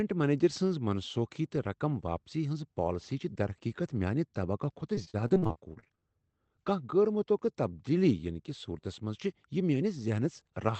Manager سنٛز منسوخی تہٕ رقم واپسی ہنٛز پالیسیہٕ چھ درحقیقت میانہ توقع کھوتہٕ زیادٕ معقول۔ کانٛہہ غیر متوقع تبدیلی ینہٕ کس صورتس منٛز چھ یہ میٲنس ذہنس